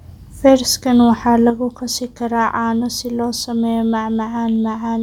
Fersken waxaa lagu qasi karaa caano si loo sameeyo macmacaan macaan.